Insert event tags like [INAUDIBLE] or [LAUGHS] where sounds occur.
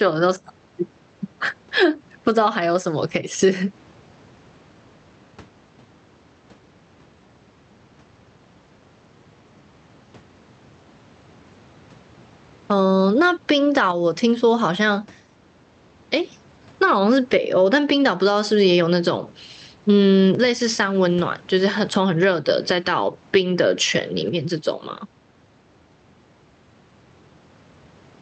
酒的都 [LAUGHS] 不知道还有什么可以试。[LAUGHS] 嗯，那冰岛我听说好像。诶，那好像是北欧，但冰岛不知道是不是也有那种，嗯，类似山温暖，就是很从很热的再到冰的泉里面这种吗？